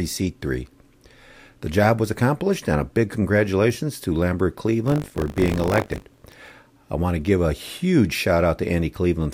seat 3. The job was accomplished, and a big congratulations to Lambert Cleveland for being elected. I want to give a huge shout out to Andy Cleveland